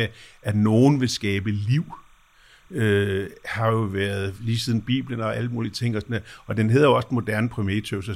at nogen vil skabe liv øh, har jo været lige siden Bibelen og alle mulige ting. Og, sådan og den hedder jo også moderne Prometheus og